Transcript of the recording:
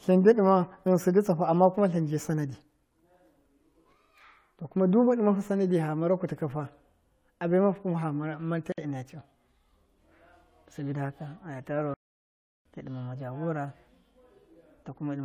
tlɨndɨ dɨma ghɨnsɨ dɨ tsa fu ama tlɨnji sana dɨ to kuma dubida haka miya ta rawa dɨ dɨma ma jagora ta kuma